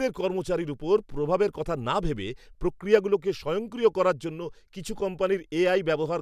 কর্মচারীর উপর প্রভাবের কথা না ভেবে প্রক্রিয়াগুলোকে স্বয়ংক্রিয় করার জন্য কিছু কোম্পানির এআই ব্যবহার